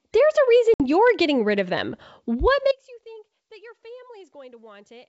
there's a reason you're getting rid of them. What makes